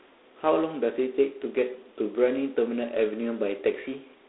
How Long Does IT Take to get to Brani Terminal Avenue By Taxi